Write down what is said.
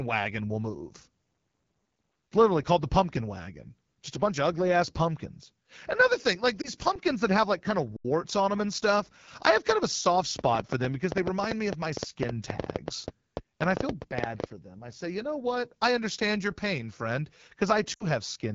wagon will move. Literally called the pumpkin wagon. Just a bunch of ugly ass pumpkins. Another thing, like these pumpkins that have like kind of warts on them and stuff, I have kind of a soft spot for them because they remind me of my skin tags. And I feel bad for them. I say, you know what? I understand your pain, friend, because I too have skin